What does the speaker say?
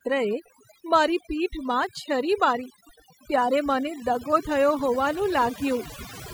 મિત્રએ મારી પીઠમાં છરી મારી ત્યારે મને દગો થયો હોવાનું લાગ્યું.